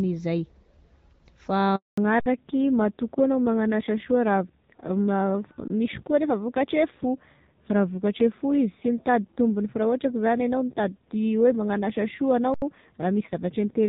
izay fa magnaraky, matoa koa agnao magnano asa soa rah- ma- misy koa nefa vokatre fo, raha vokatre fo izy sy mitady tombony fa raha ohatry ka zany agnao mitady hoe magnano asa soa agnao raha misy zavatry interenao